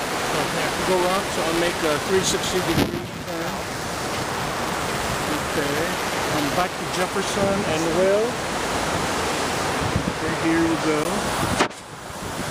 Okay. Go around, so I'll make a 360 degree turn. Okay. And back to Jefferson and Will. Okay, here you go.